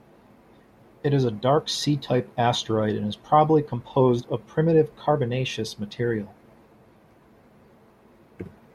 It is a dark C-type asteroid and is probably composed of primitive carbonaceous material.